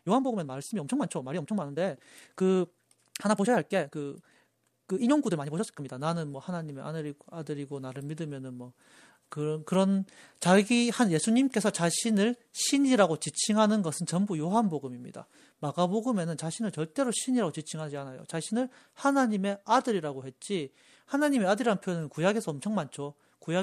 요한복음엔 말씀이 엄청 많죠. 말이 엄청 많은데 그 하나 보셔야 할게그 그 인용구들 많이 보셨을 겁니다. 나는 뭐 하나님의 아들이고, 아들이고 나를 믿으면은 뭐 그런 그런 자기 한 예수님께서 자신을 신이라고 지칭하는 것은 전부 요한복음입니다. 마가복음에는 자신을 절대로 신이라고 지칭하지 않아요. 자신을 하나님의 아들이라고 했지 하나님의 아들이라는 표현은 구약에서 엄청 많죠.